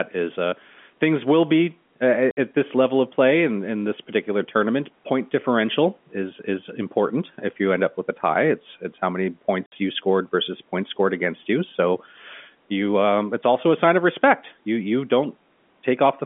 is uh, things will be uh, at this level of play and in, in this particular tournament. Point differential is is important. If you end up with a tie, it's it's how many points you scored versus points scored against you. So you, um, it's also a sign of respect. You you don't take off the